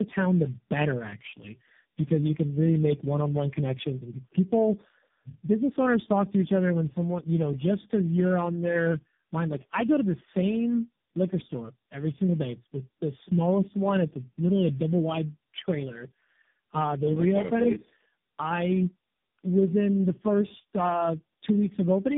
town, the better, actually, because you can really make one on one connections and people, business owners talk to each other when someone, you know, just because you're on their mind. Like I go to the same liquor store every single day. It's the, the smallest one, it's a, literally a double wide trailer. Uh, they reopened. reopen. Kind of I, within the first uh, two weeks of opening,